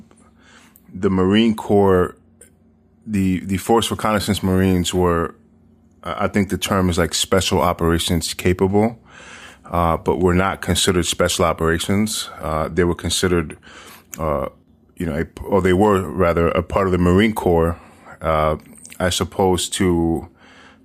the Marine Corps, the the Force Reconnaissance Marines were, I think the term is like special operations capable, uh, but were not considered special operations. Uh, they were considered, uh, you know, a, or they were rather a part of the Marine Corps, uh, as opposed to